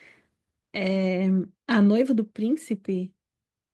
É, a noiva do príncipe.